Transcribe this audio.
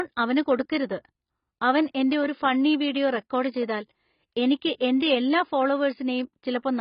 അവന് കൊടുക്കരുത്. അവൻ എന്‍റെ ഒരു ഫണ്ണി വീഡിയോ റെക്കോർഡ് ചെയ്താൽ, എനിക്ക് എന്‍റെ എല്ലാ ഫോളോവേഴ്‌സിനെയും ചിലപ്പോ